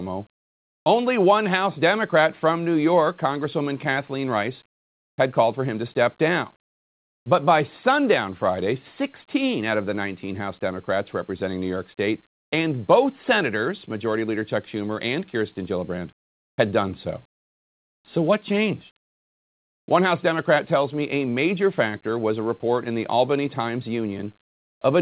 Cuomo. Only one House Democrat from New York, Congresswoman Kathleen Rice, had called for him to step down. But by sundown Friday, 16 out of the 19 House Democrats representing New York State and both senators, Majority Leader Chuck Schumer and Kirsten Gillibrand, had done so. So what changed? One House Democrat tells me a major factor was a report in the Albany Times Union of a